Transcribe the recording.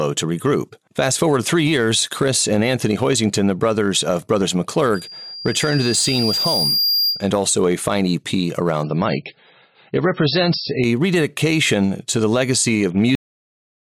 to regroup. Fast forward three years, Chris and Anthony Hoisington, the brothers of Brothers McClurg, returned to the scene with Home, and also a fine EP around the mic. It represents a rededication to the legacy of music